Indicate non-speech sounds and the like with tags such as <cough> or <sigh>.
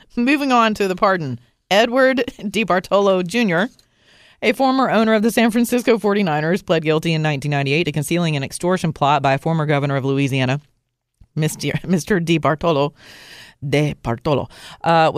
Moving on to the pardon. Edward DeBartolo Jr., a former owner of the San Francisco 49ers, pled guilty in 1998 to concealing an extortion plot by a former governor of Louisiana, Mr. <laughs> Mr. DeBartolo de Partolo uh,